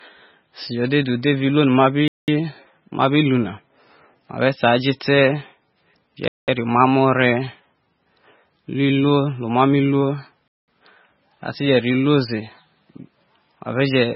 ese jo dede ude vie iluo no ma bi lu na mere se je o̱ ete rio emamo ore re luo re omomo iluo. A te je ro̱, mo ze are je